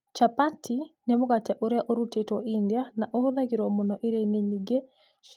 Chapati, nĩ mũgate ũria ũrutĩtwo India, na ũhũthagĩrũo mũno irio-inĩ nyingĩ